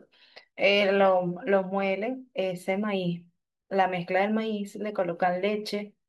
Eh, lo, lo muelen, ese maíz, la mezcla del maíz, le colocan leche,